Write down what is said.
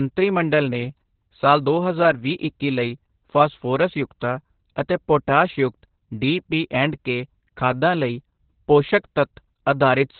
ਮੰਤਰੀ ਮੰਡਲ ਨੇ ਸਾਲ ਦੋ ਹਜ਼ਾਰ ਵੀਹ-ਇੱਕੀ ਲਈ ਫਾਸਫੋਰਸ ਯੁਕਤਾ ਅਤੇ ਪੋਟਾਸ਼ ਯੁਕਤ ਡੀ ਪੀ ਐਂਡ ਕੇ ਖਾਦਾਂ ਲਈ ਪੋਸ਼ਕ ਤੱਤ ਅਧਾਰਿਤ